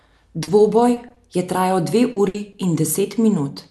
Dvoboj je trajal dve uri in deset minut.